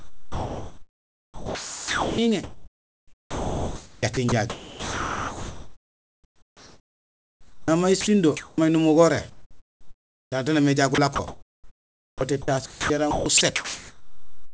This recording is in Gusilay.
Utogon go, gumumuk waaf wa mééŋé do jating jaju; béfak nuŋa ukohéén. Nang may sindo numugoré, tahé tan némé jagulako boot étaas go jaraam guséét,